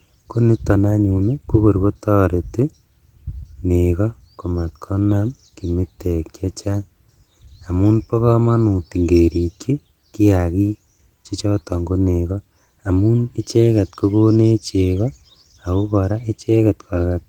koniton anyun kokor kotoreti neko komatkonam kimitek chechang, amunee bokomonut ingerikchi kiakik chechoton koneko amun icheket kogonech cheko , ako koraa icheket kor